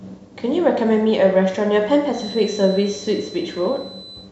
can you recommend me a restaurant near Pan Pacific Service Suites Beach Road